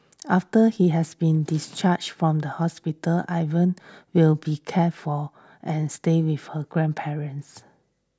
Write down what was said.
after he has been discharged from the hospital Evan will be cared for and stay with his grandparents